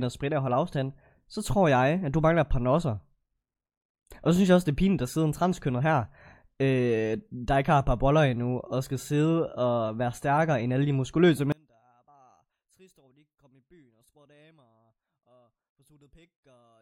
og spritte og holde afstand, så tror jeg, at du mangler et par nosser. Og så synes jeg også, det er pinligt, at sidde en transkønner her, øh, der ikke har et par boller endnu, og skal sidde og være stærkere end alle de muskuløse mænd, der er bare trist over, at de ikke kom i byen og spurgte damer, og, og få suttet pik, og